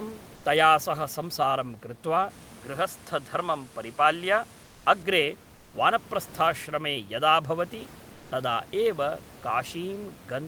तया सह संसारं कृत्वा गृहस्थधर्मं परिपाल्य अग्रे वानप्रस्थाश्रमे यदा भवति तदा एव काशीं